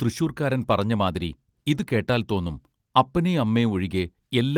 തൃശ്ശൂർക്കാരൻ പറഞ്ഞ മാതിരി ഇതു കേട്ടാൽ തോന്നും അപ്പനേം അമ്മേം ഒഴികെ എല്ലാം